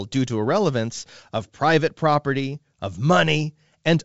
due to irrelevance, of private property, of money, and